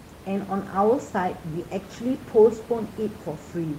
and on our side we actually postpone it for free